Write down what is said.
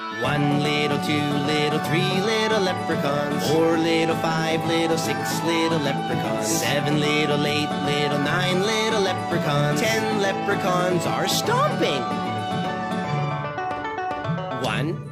One little, two little, three little leprechauns. Four little, five little, six little leprechauns. Seven little, eight little, nine little leprechauns. Ten leprechauns are stomping. One,